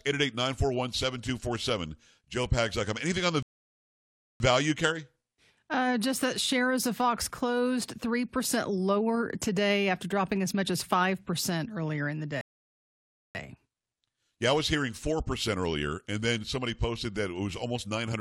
888 941 7247. JoePags.com. Anything on the value, Carrie? Uh, just that shares of Fox closed 3% lower today after dropping as much as 5% earlier in the day. Yeah, I was hearing 4% earlier, and then somebody posted that it was almost $900